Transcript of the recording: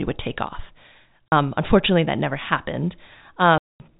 would take off. Um, unfortunately, that never happened. Um,